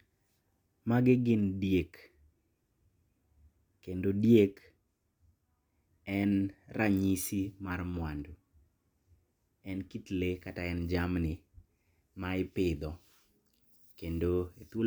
Magi gin diek, kendo diek en ranyisi mar mwandu. En kit lee kata en jamni maipidho kendo e thuolo